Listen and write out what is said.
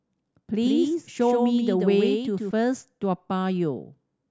please show me the way to First Toa Payoh